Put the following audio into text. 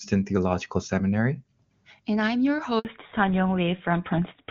Princeton Theological Seminary. And I'm your host, San Lee from Princeton